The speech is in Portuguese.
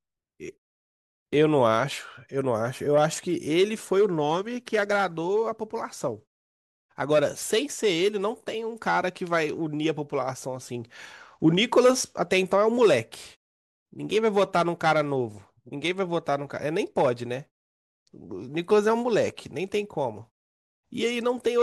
E- Eu não acho, eu não acho. Eu acho que ele foi o nome que agradou a população. Agora, sem ser ele, não tem um cara que vai unir a população assim. O Nicolas, até então, é um moleque. Ninguém vai votar num cara novo. Ninguém vai votar num cara. É, nem pode, né? O Nicolas é um moleque, nem tem como. E aí não tem